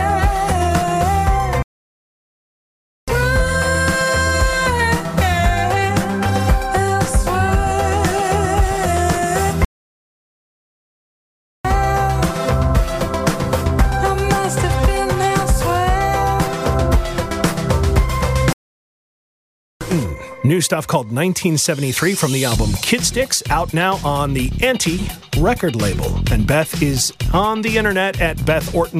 New stuff called 1973 from the album Kidsticks, out now on the Anti record label. And Beth is on the internet at